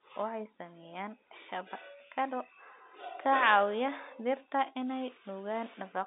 waxay sameeyaan shabakado ka caawiya dhirta inay nuugaan